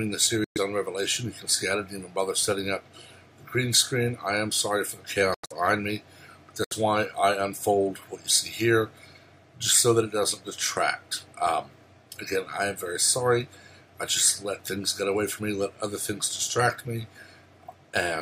the series on Revelation. You can see I didn't even bother setting up the green screen. I am sorry for the chaos behind me, but that's why I unfold what you see here, just so that it doesn't detract. Um, Again, I am very sorry. I just let things get away from me, let other things distract me, and